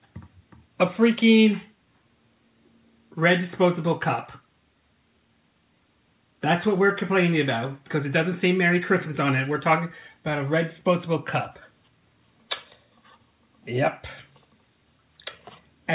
A freaking red disposable cup. That's what we're complaining about because it doesn't say Merry Christmas on it. We're talking about a red disposable cup. Yep.